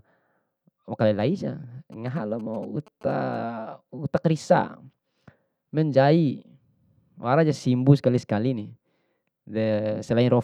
makalai lai sia, ngaha labo uta- uta karisa, menjai, waraja simbu sekali sekalini, de selain ro'o